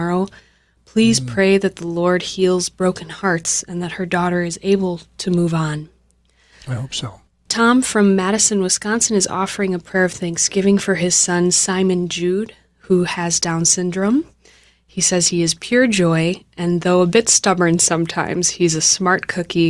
Please mm. pray that the Lord heals broken hearts and that her daughter is able to move on. I hope so. Tom from Madison, Wisconsin is offering a prayer of thanksgiving for his son, Simon Jude, who has Down syndrome. He says he is pure joy, and though a bit stubborn sometimes, he's a smart cookie